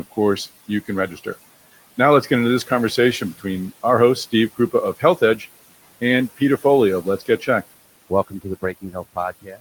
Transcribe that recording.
of course, you can register. Now, let's get into this conversation between our host, Steve Krupa of Health Edge, and Peter Foley of Let's Get Checked. Welcome to the Breaking Health Podcast. I'm